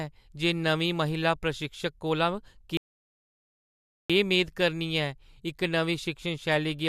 ऐ जे नमीं महिला प्रशिक्षक कोला केह् मेद करनी ऐ। इक नमीं शिक्षण शैली गी